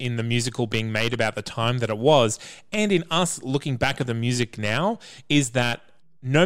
in the musical being made about the time that it was, and in us looking back at the music now, is that no